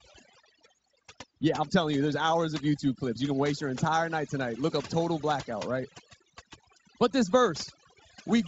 Yeah, I'm telling you, there's hours of YouTube clips. You can waste your entire night tonight. Look up total blackout, right? But this verse we